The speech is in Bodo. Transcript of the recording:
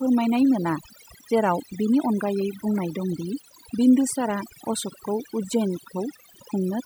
फोरमायनाय मोना, जेराव बिनि अनगायै बुंनाय दं दि बिन्दुसारा अश'कखौ उज्जैनखौ खुंनो